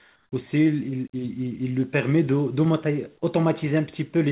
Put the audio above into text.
Aussi, il, il- il- il lui permet de- d'automati- d'automatiser un petit peu les